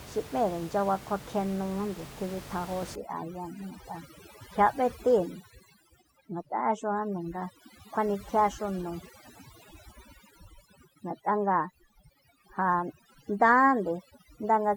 xi míre nchyaba kjuakjienujande tjibitjajo xi'ayande ngat'a kjia b'etínde ngat'a'exujande nga kjua nikjiexu nu ngat'a nga ja nda nde ndaga